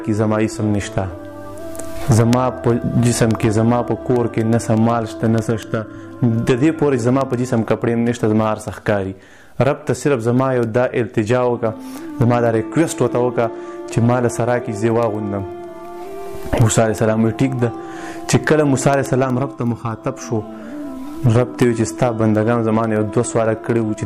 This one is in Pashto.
کی زما اسم نشتا زما په جسم کې زما په کور کې نه سمال شته نه سشته د دې پورې زما په جسم کپړې نشته زما هر سخکاری رب ته صرف زما یو دا التجا وکړه زما دا ریکوست وته وکړه چې مال سرا کی زیوا غوندم موسی علی السلام ټیک ده چې کله موسی علی السلام رب ته مخاطب شو رب ته چې ستا بندگان زمانه یو دوه سوال کړي و چې